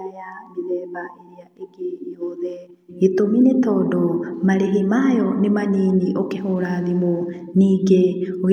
ya mĩthemba ĩrĩa ĩngĩ yothe. Gĩtũmi nĩ tondũ, marĩhi mayo nĩ manyinyi ũkĩhũra thimũ. Ningĩ